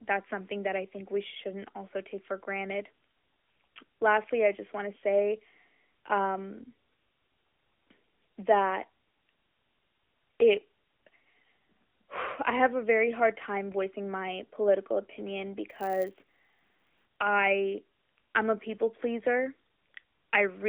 that's something that I think we shouldn't also take for granted. Lastly, I just want to say um that it I have a very hard time voicing my political opinion because I I'm a people pleaser. I really